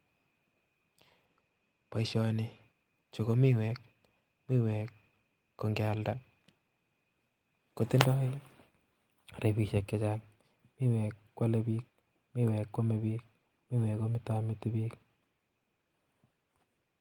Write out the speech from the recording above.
Boishoni, Chu ko miwek, miwek ko ingealdaa kotindoi rabisiek chechang. miwek kwome biik ,miwek komitomiti biiik